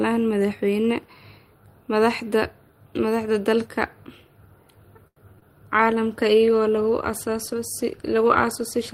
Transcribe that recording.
madax ka kala socota dalalka caalamka iyadoo lagu aaso si